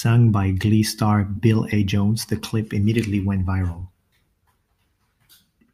Sung by "Glee" star Bill A. Jones the clip immediately went viral.